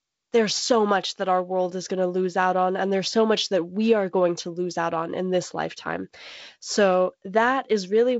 there's so much that our world is going to lose out on, and there's so much that we are going to lose out on in this lifetime. So, that is really